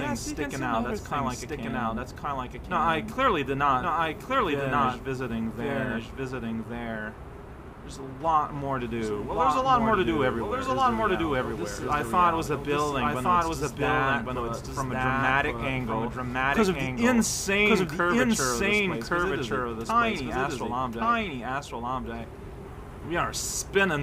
Yeah, so you can see another thing sticking out. That's kind of like a cannon. No, I clearly did not finish visiting there. There's a lot more to do. Well, there's a lot more to do everywhere, is the reality. Oh, this is, I thought it was a building, but no, it's just that, but from a dramatic angle because of the insane curvature of this place, because it is a tiny astral object.